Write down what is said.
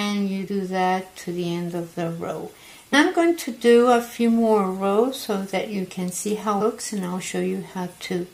and you do that to the end of the row I'm going to do a few more rows so that you can see how looks and I'll show you how to